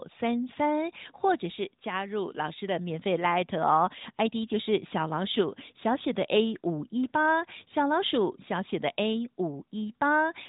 三三，或者是加入老师的免费 l i t 哦，ID 就是小老鼠小写的 A 五一八，小老鼠小写的 A 五一八，